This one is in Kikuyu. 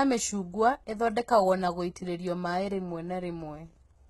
mĩcungwa ĩthondekagwo na gũitĩrĩrio maĩ rĩmwe na rĩmwe